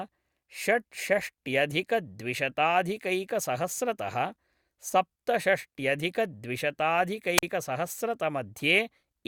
षड्षष्ट्यधिकद्विशताधिकैकसहस्रतः सप्तषष्ट्यधिकद्विशताधिकैकसहस्रतमध्ये